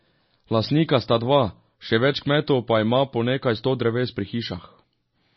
Lastnika sta dva, še več kmetov pa ima po nekaj sto dreves pri hišah.